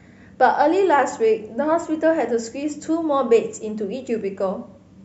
but early last week the hospital had to squeeze two more beds into each cubicle